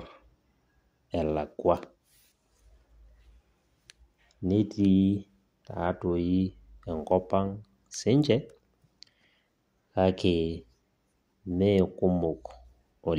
elakwa. Netii naa toi enkop ang' sininche kake mee kumok